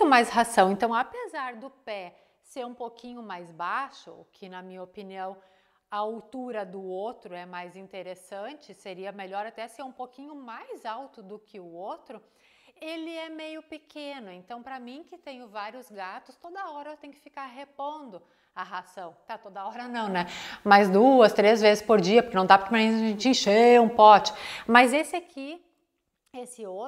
mais ração, então apesar do pé ser um pouquinho mais baixo, o que na minha opinião a altura do outro é mais interessante, seria melhor até ser um pouquinho mais alto do que o outro, ele é meio pequeno. Então, para mim que tenho vários gatos, toda hora eu tenho que ficar repondo a ração. Tá, toda hora não, né? Mas duas, três vezes por dia, porque não dá para a gente encher um pote. Mas esse aqui, esse outro